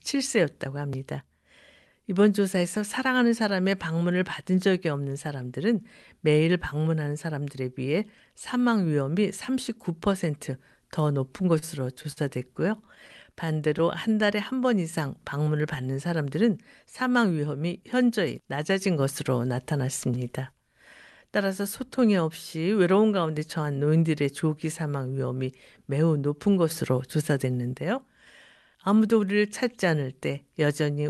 57세였다고 합니다. 이번 조사에서 사랑하는 사람의 방문을 받은 적이 없는 사람들은 매일 방문하는 사람들에 비해 사망 위험이 39%, 더 높은 것으로 조사됐고요. 반대로 한 달에 한 번 이상 방문을 받는 사람들은 사망 위험이 현저히 낮아진 것으로 나타났습니다. 따라서 소통이 없이 외로운 가운데 처한 노인들의 조기 사망 위험이 매우 높은 것으로 조사됐는데요. 아무도 우리를 찾지 않을 때 여전히